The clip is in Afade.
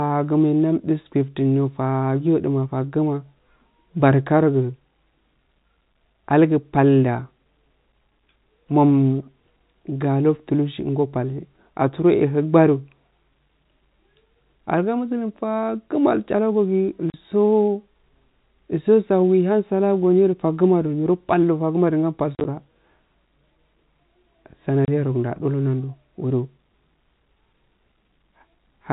faagu meh ndam dustuftuu yyo faguyo duma faguma barka rogu algu pal dda mmom salftushe ngo pal atsuro ehussawa doh alga musu lum faguma milchlagogi isso tsawggi illun salah go niro faguma doh doh niro pal dun anpalgondda sanadiya no gunda adoro niro